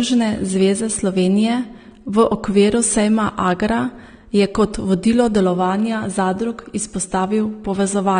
zveze Slovenije v okviru sejma Agra je kot vodilo delovanja zadrug izpostavil povezovanje.